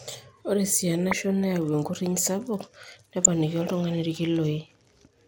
ore sii enaisho neyau enkurriny sapuk neponiki oltung'ani irkiloi